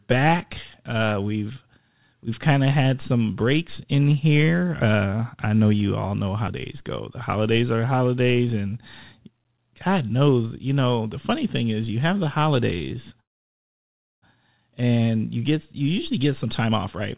back. Uh, we've we've kind of had some breaks in here. Uh, I know you all know how holidays go. The holidays are holidays, and God knows, you know, the funny thing is you have the holidays and you get you usually get some time off, right?